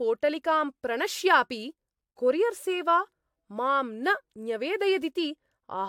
पोटलिकां प्रणश्यापि कोरियर्सेवा मां न न्यवेदयदिति